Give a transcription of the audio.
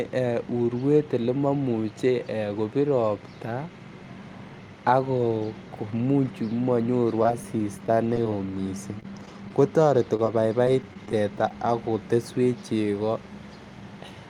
urwet ele momuche kobir ropta ako ko muchu ko monyoru asista ne oo missing kotoreti kobaibait teta ak koteswech chego